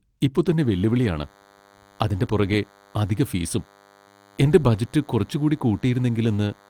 ഇപ്പൊ തന്നെ വെല്ലുവിളിയാണ്, അതിന്റെ പുറകെ അധിക ഫീസും. എന്റെ ബജറ്റ് കുറച്ചുകൂടി കൂട്ടിയിരുന്നെങ്കിൽ എന്ന്